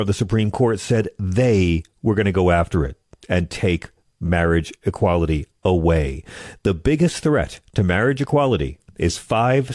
of the Supreme Court said they were going to go after it and take marriage equality away. The biggest threat to marriage equality is five